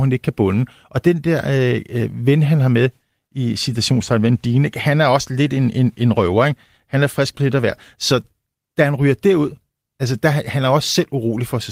han ikke kan bunde. Og den der øh, øh ven, han har med i citationstegn, ven Dine, han er også lidt en, en, en røver, ikke? Han er frisk plitter værd. Så da han ryger derud, altså der, han er også selv urolig for sig